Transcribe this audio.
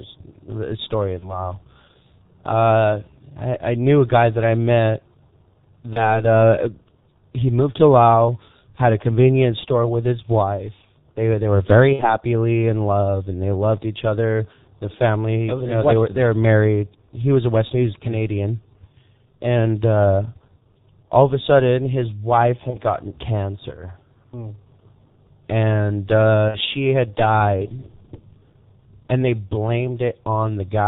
A story in Uh, I, I, knew a guy that I met uh, he moved to Laos, had a convenience store with his wife. They they were very happily in love, and they loved each other. The family, you know, they were they were married. He was a Western, he was Canadian, and uh, all of a sudden, his wife had gotten cancer, mm. and uh, she had died, and they blamed it on the